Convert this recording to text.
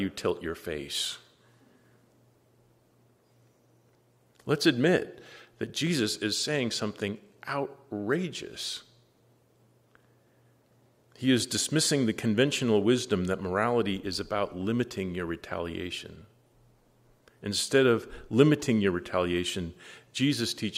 tilt your face. Let's admit that Jesus is saying something outrageous. He is dismissing the conventional wisdom that morality is about limiting your retaliation. Instead of limiting your retaliation, Jesus teaches